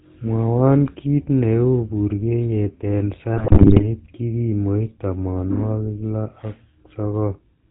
mwowon kiit neu burgeiyet en sang' yeit kipimoit tomonwogik loo ak sogol